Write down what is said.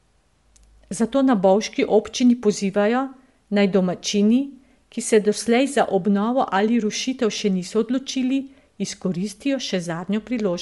Zato na bovški občini pozivajo, naj domačini, ki se doslej za obnovo ali rušitev še niso odločili, izkoristijo še zadnjo